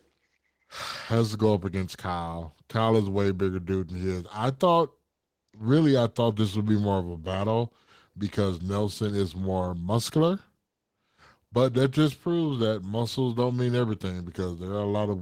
has to go up against Kyle. Kyle is a way bigger dude than he is. I thought, really, I thought this would be more of a battle because Nelson is more muscular. But that just proves that muscles don't mean everything because there are a lot of